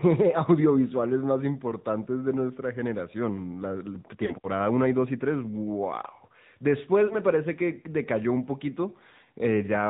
audiovisuales más importantes de nuestra generación. La, la temporada uno y 2 y tres wow. Después me parece que decayó un poquito. eh,